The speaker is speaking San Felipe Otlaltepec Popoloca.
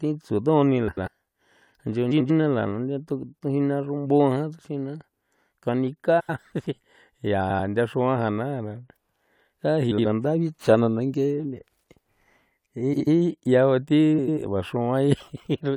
thi tsudo ni la nchon nchina la tu tujina runbo jan tsjina kanika ya nthaxruan jan na ra tajila nda bitsa na na ngene' y y yao thi guaxruan